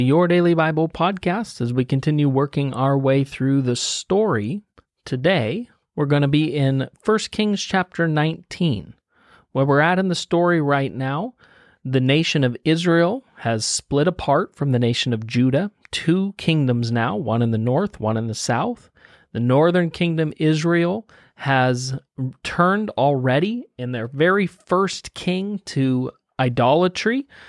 your Daily Bible Podcast. As we continue working our way through the story, today we're going to be in 1 Kings chapter 19. Where we're at in the story right now, the nation of Israel has split apart from the nation of Judah. Two kingdoms now, one in the north, one in the south. The northern kingdom, Israel, has turned already in their very first king to idolatry.